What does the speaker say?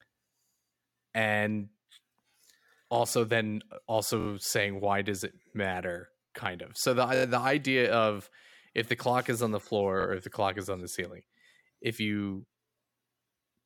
and also then also saying why does it matter kind of so the the idea of if the clock is on the floor or if the clock is on the ceiling if you